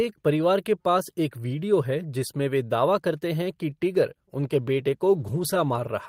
एक परिवार के पास एक वीडियो है जिसमें वे दावा करते हैं कि टिगर उनके बेटे को घूंसा मार रहा